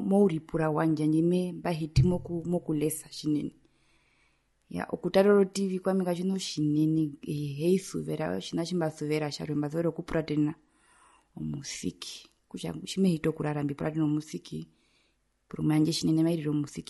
mouripura wandje handje mbahiti mokulesa tjinene iyaa okutarera o tv kwami katjina otjinene hiyeiusuvera otjina tjimbasuvera mbasuvera omusiki tjimehiti okurara mbipuratena omusiki porumwe tjandje tjinene mairire omusiki